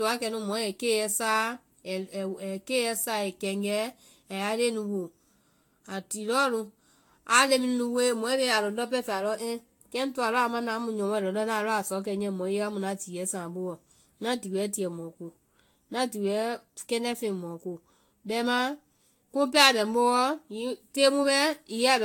wa kɛ mɔɛ i keiɛ saa, ɛi ɛi kɛŋgɛɛ a ya leŋɛ woo. ai ti lɔɔ nu, aa leŋɛ nu woe mɔɛ bee a lɔndɔ́ pɛɛ a lɔ ɛɛh. Kɛ ŋtoa lɔɔ a mana amu ŋ nyɔmɔɛ lɔndɔ na sɔkɛ niɛ mɔ ye amu na tiɛɛ saŋ a boo wɔ. na ti wɛɛ tiɛ mɔɔ ko, na ti wɛɛ kɛndɛ́ feŋ mɔɔ ko. Bɛimaã kumu bɛɛ a bɛ ŋ boo wɔ, hiŋi tée bɛɛ hiŋi a bɛ